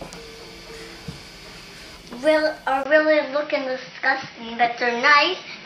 Really, are really looking disgusting, but they're nice.